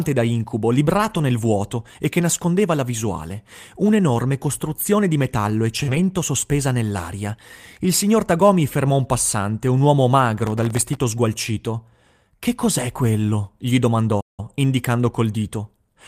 da incubo, librato nel vuoto e che nascondeva la visuale. Un'enorme costruzione di metallo e cemento sospesa nell'aria. Il signor Tagomi fermò un passante, un uomo magro, dal vestito sgualcito. Che cos'è quello? gli domandò, indicando col dito.